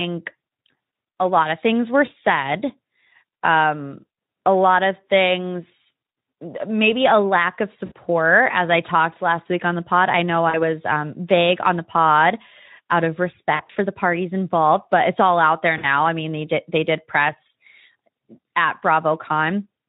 think a lot of things were said. Um, a lot of things maybe a lack of support as i talked last week on the pod i know i was um, vague on the pod out of respect for the parties involved, but it's all out there now. I mean, they did they did press at BravoCon.